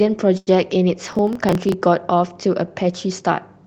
project in its home country got off to a patchy start